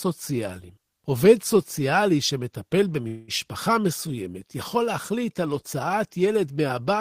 סוציאליים. עובד סוציאלי שמטפל במשפחה מסוימת יכול להחליט על הוצאת ילד מהבית